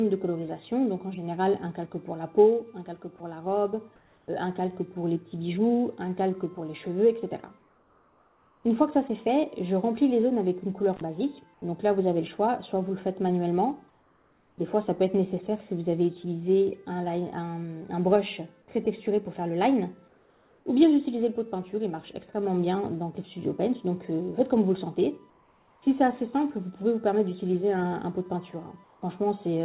de colorisation. Donc en général, un calque pour la peau, un calque pour la robe, euh, un calque pour les petits bijoux, un calque pour les cheveux, etc. Une fois que ça c'est fait, je remplis les zones avec une couleur basique. Donc là, vous avez le choix, soit vous le faites manuellement. Des fois, ça peut être nécessaire si vous avez utilisé un, brush très texturé pour faire le line. Ou bien vous utilisez le pot de peinture, il marche extrêmement bien dans Clip Studio Paint, donc euh, faites comme vous le sentez. Si c'est assez simple, vous pouvez vous permettre d'utiliser un, pot de peinture. Hein. Franchement, euh,